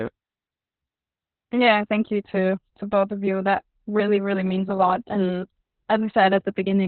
out. Yeah, thank you to to both of you. That really, really means a lot. And as I said at the beginning,